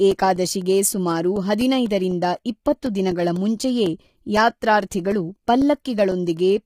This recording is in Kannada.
ಏಕಾದಶಿಗೆ ಸುಮಾರು ಹದಿನೈದು-ಇಪ್ಪತ್ತು ದಿನಗಳ ಮುಂಚೆಯೇ ಯಾತ್ರಾರ್ಥಿಗಳು ಪಲ್ಲಕ್ಕಿಗಳೊಂದಿಗೆ